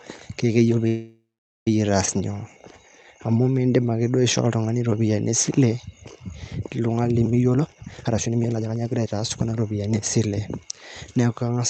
keyieu pitaas inyoo? amu mindim ake duoo aishoo oltungani ropiyiani esile toltung'ani limiyiolo ashu kainyioo egira aitaas iropiyiani esile. neeku kangas